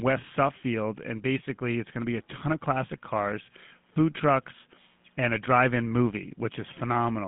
West Suffield, and basically it's going to be a ton of classic cars, food trucks, and a drive-in movie, which is phenomenal.